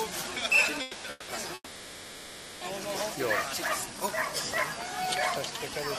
Io... Aspettate